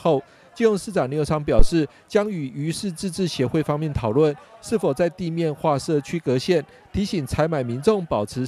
后，基隆市长刘友昌表示，将与鱼市自治协会方面讨论，是否在地面划设区隔线，提醒采买民众保持